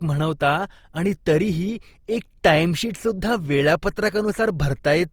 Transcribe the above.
म्हणवता आणि तरीही एक टाइमशीटसुद्धा वेळापत्रकानुसार भरता येत